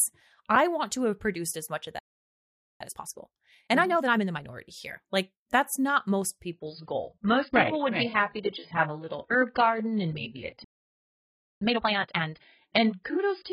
I want to have produced as much of that as possible. And mm-hmm. I know that I'm in the minority here. Like, that's not most people's goal. Most people right, would right. be happy to just have a little herb garden and maybe a tomato plant and and kudos to